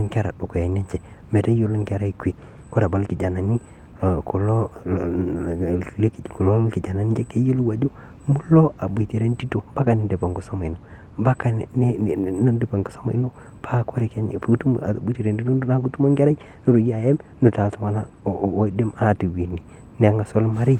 inkerra dukuyani enche meteyalo inkerrai kwe, ore abaki lkijanani kulo kijanani keyiolou ajo mulo abuatere entito mpaka niindip emkisuma ino mpaka niindim enkisuma ino paa kore piidnim atobuatere entito metaa ketumo inkerrai niroiye aem nitaa ltungana oidim aatoweni ningasu ormarei